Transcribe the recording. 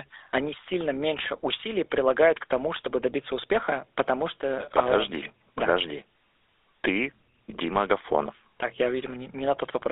они сильно меньше усилий прилагают к тому, чтобы добиться успеха, потому что... Подожди, а, э, подожди. Да. Ты Дима Агафонов. Так, я, видимо, не, не на тот вопрос